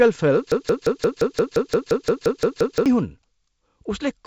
Phelps हुन्। उसले